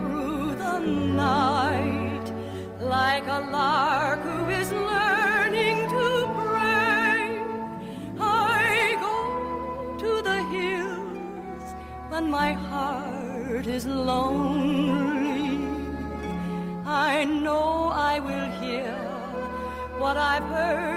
through the night like a lark who is learning to pray. I go to the hills when my heart is lonely. I know I will hear what I've heard